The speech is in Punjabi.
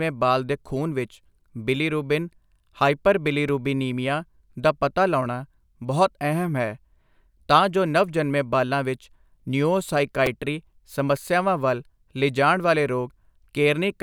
ਬਾਲ ਦੇ ਖ਼ੂਨ ਵਿੱਚ ਬਿਲੀਰੂਬਿਨ ਹਾਈਪਰਬਿਲੀਰੂਬਿਨੀਮੀਆ ਦਾ ਪਤਾ ਲਾਉਣਾ ਬਹੁਤ ਅਹਿਮ ਹੈ, ਤਾਂ ਜੋ ਨਵ ਜਨਮੇ ਬਾਲਾਂ ਵਿੱਚ ਨਿਊਓ ਸਾਇਕਾਈਟ੍ਰੀ ਸਮੱਸਿਆਵਾਂ ਵੱਲ ਲਿਜਾਣ ਵਾਲੇ ਰੋਗ ਕੇਰਨੀਕਟਰਸ